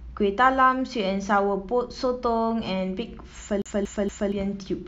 Kuih Talam sweet and Sour Sotong and Pig Fallopian Tubes